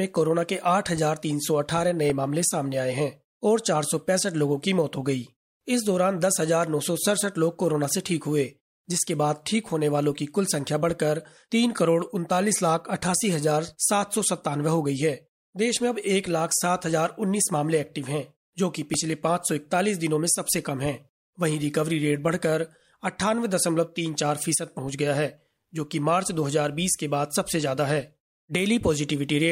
में कोरोना के 8,318 नए मामले सामने आए हैं और चार लोगों की मौत हो गई इस दौरान दस हजार नौ सौ सड़सठ लोग कोरोना से ठीक हुए जिसके बाद ठीक होने वालों की कुल संख्या बढ़कर तीन करोड़ उनतालीस लाख अठासी हजार सात सौ सत्तानवे हो गई है देश में अब एक लाख सात हजार उन्नीस मामले एक्टिव हैं जो कि पिछले पाँच सौ इकतालीस दिनों में सबसे कम है वहीं रिकवरी रेट बढ़कर अट्ठानवे दशमलव तीन चार फीसद पहुँच गया है जो कि मार्च 2020 के बाद सबसे ज्यादा है डेली पॉजिटिविटी रेट